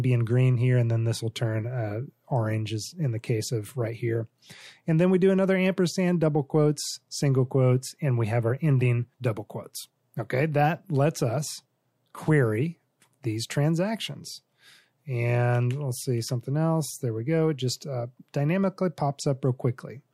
be in green here, and then this will turn uh, orange is in the case of right here. And then we do another ampersand, double quotes, single quotes, and we have our ending double quotes. Okay, that lets us query these transactions. And let's see something else. There we go. It just uh, dynamically pops up real quickly.